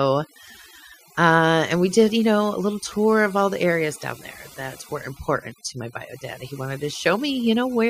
uh, and we did, you know, a little tour of all the areas down there that were important to my bio dad. He wanted to show me, you know, where,